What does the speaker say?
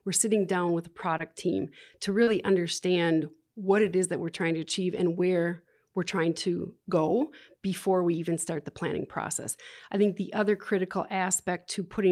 we're sitting down with the product team to really understand what it is that we're trying to achieve and where we're trying to go before we even start the planning process. I think the other critical aspect to putting